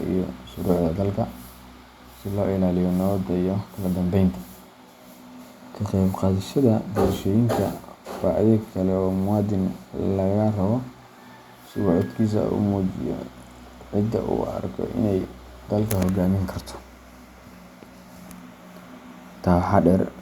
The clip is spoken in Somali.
iyo shuruucda dalka, si loo ilaaliyo nabadda iyo kala dambeynta. Ka qayb qaadashada doorashooyinka waa adeeg kale oo muwaadin laga rabo, si uu codkiisa ugu muujiyo cidda uu u arko inay dalka hoggaamin karto. Intaa waxaa dheer,